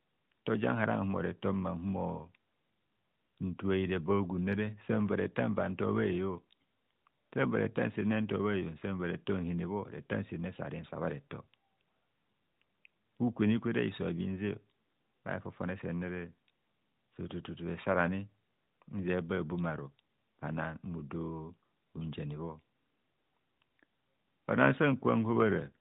ntoja nhara nhumo retor ntuai reba a'hogunne san va re tan va ntor bha heyo san va retan senentor bhaheyo san va retor nghene bho retan sene sa rin sa bharetor ukwenukwenu gwere hiso habhinze bha hefofone sene tututu hesare ani nzia ababum aru bhana odunjane bhor ara nsan kubho nhobhara